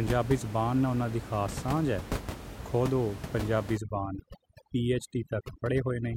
ਪੰਜਾਬੀ ਜ਼ੁਬਾਨ ਨਾਲ ਉਹਨਾਂ ਦੀ ਖਾਸ ਸਾਂਝ ਹੈ ਖੋਦੋ ਪੰਜਾਬੀ ਜ਼ੁਬਾਨ ਡੀ ਤੱਕ ਪੜ੍ਹੇ ਹੋਏ ਨੇ